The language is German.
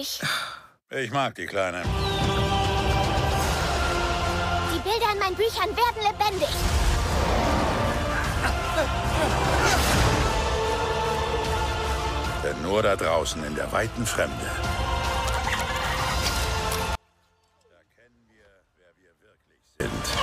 Ich mag die Kleine. Die Bilder in meinen Büchern werden lebendig. Denn nur da draußen in der weiten Fremde sind.